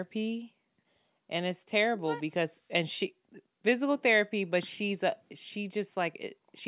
therapy, and it's terrible what? because and she physical therapy, but she's a she just like it, she